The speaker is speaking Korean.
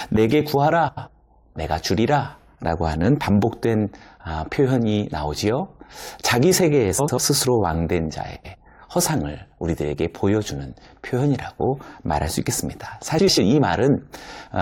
내게 구하라, 내가 주리라 라고 하는 반복된 아, 표현이 나오지요. 자기 세계에서 스스로 왕된 자의 허상을 우리들에게 보여주는 표현이라고 말할 수 있겠습니다. 사실 이 말은 아,